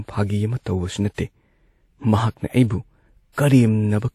ꯐꯥꯒꯤ ꯑꯃ ꯇꯧꯕꯁꯨ ꯅꯠꯇꯦ, ꯃꯍꯥꯛꯅ ꯑꯩꯕꯨ ꯀꯔꯦꯝꯅꯕ